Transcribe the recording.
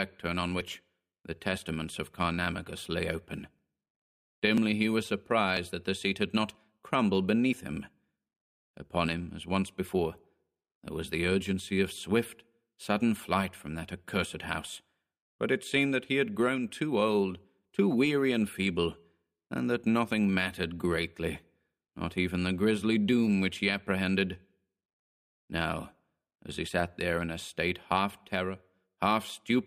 lectern on which the testaments of Carnamagos lay open. Dimly he was surprised that the seat had not crumbled beneath him. Upon him, as once before, there was the urgency of swift, sudden flight from that accursed house but it seemed that he had grown too old, too weary and feeble, and that nothing mattered greatly, not even the grisly doom which he apprehended. Now, as he sat there in a state half terror, half stupor,